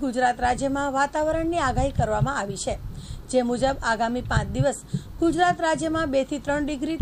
ગુજરાત રાજ્યમાં વાતાવરણની આગાહી કરવામાં આવી છે જે મુજબ આગામી પાંચ દિવસ ગુજરાત રાજ્યમાં બેથી ત્રણ ડિગ્રી